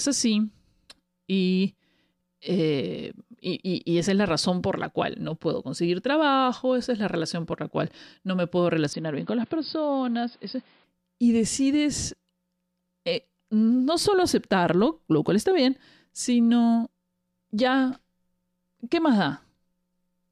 es así y, eh, y, esa es la razón por la cual no puedo conseguir trabajo, esa es la relación por la cual no me puedo relacionar bien con las personas, eso, y decides no solo aceptarlo, lo cual está bien, sino ya, ¿qué más da?